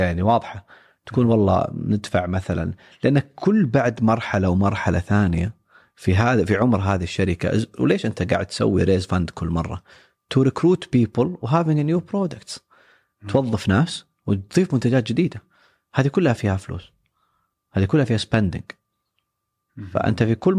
يعني واضحه تكون والله ندفع مثلا لان كل بعد مرحله ومرحله ثانيه في هذا في عمر هذه الشركه وليش انت قاعد تسوي ريز فند كل مره؟ تو ريكروت بيبل وهافينج نيو برودكتس توظف ناس وتضيف منتجات جديده هذه كلها فيها فلوس هذه كلها فيها سبندنج فانت في كل